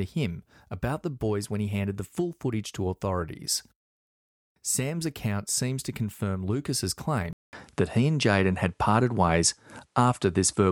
to him about the boys when he handed the full footage to authorities. Sam's account seems to confirm Lucas's claims that he and Jayden had parted ways after this verbal